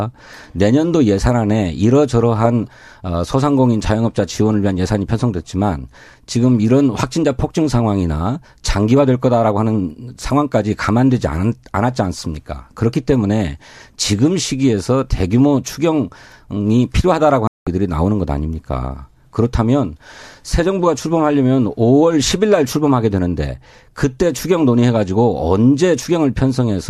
내년도 예산안에 이러저러한 어, 소상공인 자영업자 지원을 위한 예산이 편성됐지만 지금 이런 확진자 폭증 상황이나 장기화될 거다라고 하는 상황까지 감안되지 않, 않았지 않습니까? 그렇기 때문에 지금 시기에서 대규모 추경이 필요하다라고 얘기들이 나오는 것 아닙니까? 그렇다면 새 정부가 출범하려면 5월 10일 날 출범하게 되는데 그때 추경 논의해가지고 언제 추경을 편성해서